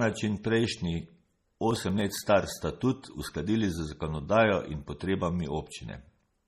način prejšnji, osem let star statut, uskladili z zakonodajo in potrebami občine.